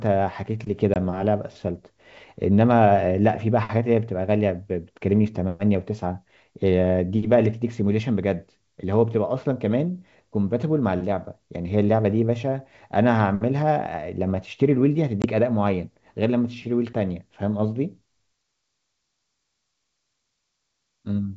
انت حكيت لي كده معلقة بأسفلت انما آه، لا في بقى حاجات هي بتبقى غالية ب- بتكلمني في 8 و9 هي دي بقى اللي بتديك سيموليشن بجد اللي هو بتبقى اصلا كمان كومباتبل مع اللعبه يعني هي اللعبه دي يا باشا انا هعملها آه، لما تشتري الويل دي هتديك اداء معين غير لما تشتري ويل تانية فاهم قصدي؟ مم.